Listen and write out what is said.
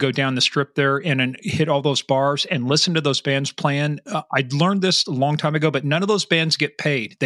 go down the strip there and, and hit all those bars and listen to those bands playing. Uh, I learned this a long time ago, but none of those bands get paid. They